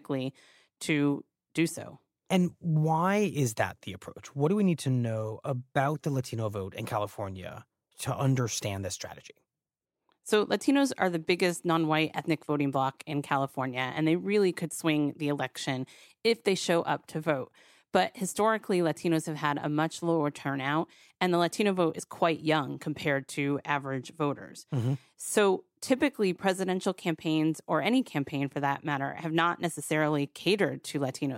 to do so. And why is that the approach? What do we need to know about the Latino vote in California to understand this strategy? So, Latinos are the biggest non white ethnic voting bloc in California, and they really could swing the election if they show up to vote. But historically, Latinos have had a much lower turnout, and the Latino vote is quite young compared to average voters. Mm-hmm. So, typically presidential campaigns or any campaign for that matter have not necessarily catered to Latinos